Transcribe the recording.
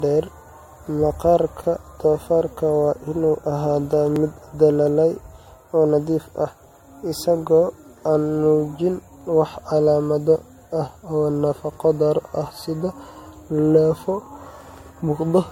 dheer, maqaarka doofaarka waa inuu ahaadaa mid dhalaalaya oo nadiif ah, isagoo aan muujin wax calaamado ah oo nafaqo-darro ah sida lafo muuqda,